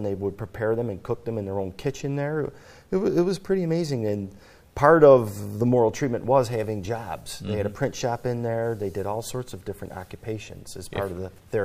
they would prepare them and cook them in their own kitchen there. It, it was pretty amazing. And part of the moral treatment was having jobs. Mm -hmm. They had a mm-hmm. print shop in there. They did all sorts of different occupations as if, part of the